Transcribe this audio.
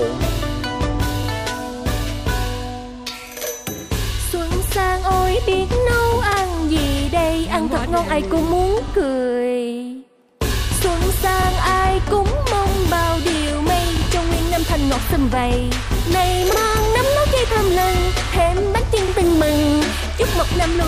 xuân sang ôi biết nấu ăn gì đây ăn thật ngon ai cũng muốn cười sang ai cũng mong bao điều mây trong nguyên năm thành ngọt xum vầy này mang nắm nó chay thơm lừng thêm bánh tiên tưng mừng chúc một năm luôn